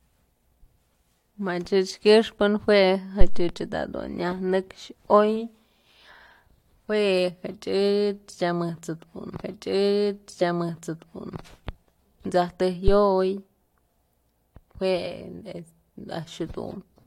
Machich këxpë juë chëch da dun nyajnëxoy jue ëch tyam ëjt's jedun t'saj tëjk yo'oy jue a'ax jedun